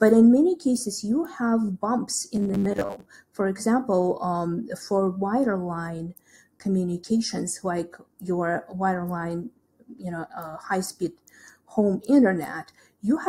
but in many cases you have bumps in the middle. For example, um, for wireline communications like your wireline, you know, uh, high speed home internet, you have